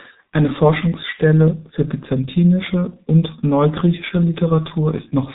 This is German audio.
Eine Forschungsstelle für byzantinische und neugriechische Literatur ist noch